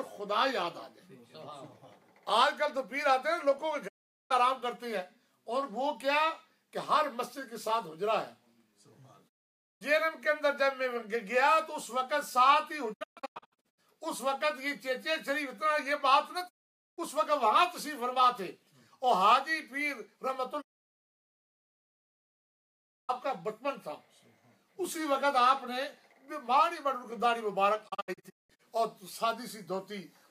खुदा याद आ जाए आजकल तो पीर आते हैं लोगों के आराम करते हैं और वो क्या कि हर मस्जिद के साथ हुजरा है जेएनएम के अंदर जब मैं गया तो उस वक्त साथ ही हुजरा था उस वक्त ये चेचे शरीफ इतना ये बात न उस वक्त वहां तशीफ फरमा थे और हाजी पीर रमत आपका बचपन था उसी वक्त आपने माड़ी मुबारक आ रही थी और सादी सी धोती